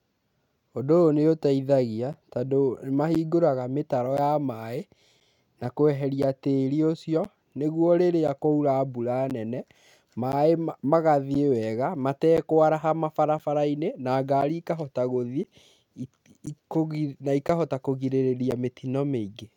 Ũndũ ũyũ nĩ ũteithagia tondũ nĩ mahingũraga mĩtaro ya maaĩ na kweheria tĩĩri ũcio nĩguo rĩrĩa kwaura mbura nene, maaĩ magathiĩ wega matekũaraha mabarabara-inĩ na ngari ĩkahota gũthiĩ na ikahota kũgirĩrĩria mĩtino mĩingĩ.